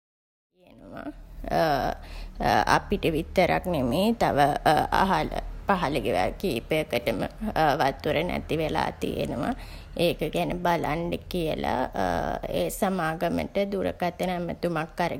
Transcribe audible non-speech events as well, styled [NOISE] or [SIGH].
කියලා කියනවා. [HESITATION] අපිට විතරක් නෙමේ. තව අහල පහල ගෙවල් කීපයකටම [HESITATION] වතුර නැති වෙලා තියනවා. ඒක ගැන බලන්ඩ කියලා ඒ සමාගමට දුරකථන ඇමතුමක්